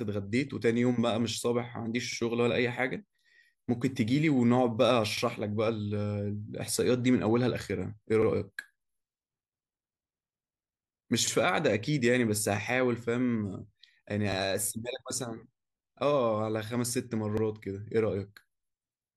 اتغديت وتاني يوم بقى مش صابح عنديش شغل ولا اي حاجة ممكن تجيلي ونقعد بقى اشرح لك بقى ال- الاحصائيات دي من اولها لاخرها ايه رايك مش في قعده اكيد يعني بس هحاول فاهم يعني اقسمها لك مثلا اه على خمس ست مرات كده ايه رايك